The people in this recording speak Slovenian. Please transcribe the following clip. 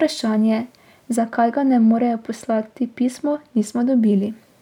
vprašanje, zakaj ga ne morejo poslati pisno nismo dobili.